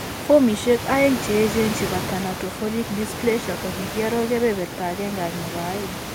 Fomishek aeng cheechen chebo thanatophoric dysplasia kogikiaror kebeberta agenge ak nebo aeng